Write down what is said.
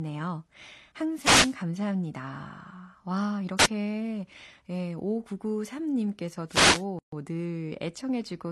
되었네요. 항상 감사합니다. 와, 이렇게, 예, 5993님께서도 늘 애청해주고